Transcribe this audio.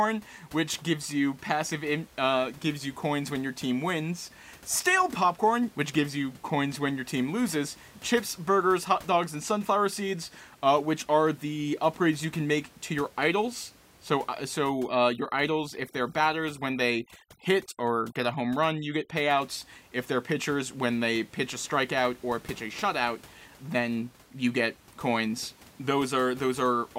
which gives you passive, in, uh, gives you coins when your team wins. Stale popcorn, which gives you coins when your team loses. Chips, burgers, hot dogs, and sunflower seeds, uh, which are the upgrades you can make to your idols. So, uh, so uh, your idols, if they're batters, when they hit or get a home run, you get payouts. If they're pitchers, when they pitch a strikeout or pitch a shutout, then you get coins. Those are those are